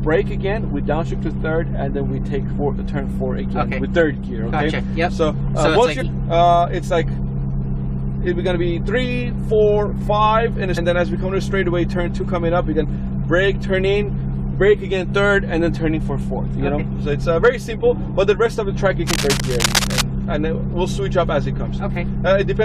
brake again. We downshift to third, and then we take four, turn four again okay. with third gear. Okay. Gotcha. Yep. So, uh, so once like you're Uh, it's like it's going to be three, four, five in a And then as we come to a straightaway, turn two coming up, you're going brake, turn in, brake again third, and then turning for fourth. You okay. know, so it's uh, very simple. But the rest of the track, you can third gear, and and, and we'll switch up as it comes. Okay. Uh, it depends